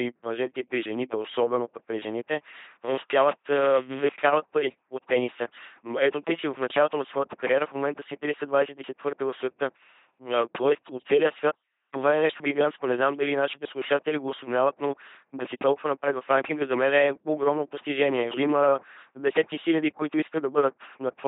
мъжете и при жените, особено пък при жените, успяват да изкарват пари от тениса. Ето ти си в началото на своята кариера, в момента си 324 в света. Тоест от целия свят това е нещо гигантско. Не знам дали нашите слушатели го осъзнават, но да си толкова напред в ранкинга за мен е огромно постижение. Абсолютно. Има десетки хиляди, които искат да бъдат на